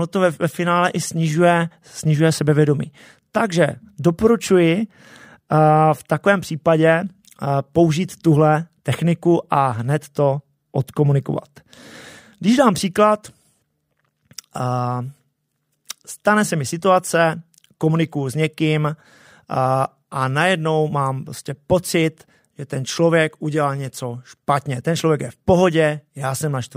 to ve, ve finále i snižuje, snižuje sebevědomí. Takže doporučuji uh, v takovém případě uh, použít tuhle techniku a hned to odkomunikovat. Když dám příklad, uh, stane se mi situace, komunikuju s někým, a najednou mám prostě pocit, že ten člověk udělal něco špatně. Ten člověk je v pohodě, já jsem